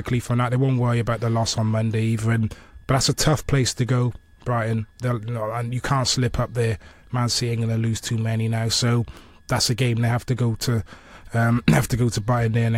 for now. They won't worry about the loss on Monday either. And but that's a tough place to go, Brighton. They'll, and you can't slip up there. Man City ain't gonna lose too many now, so that's a game they have to go to. Um, have to go to Bayern there and they